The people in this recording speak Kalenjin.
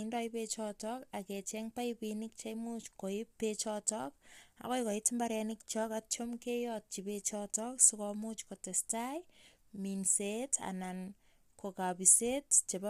nekindoi beech chotok, AK kecheny paipinik cheipei bechotok agoi koit imbarenik chok atyo keyotchi bechotok sikomuch kotestai minset anan ko kabiset nebo